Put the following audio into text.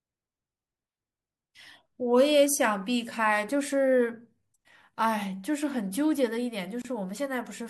我也想避开，就是。哎，就是很纠结的一点，就是我们现在不是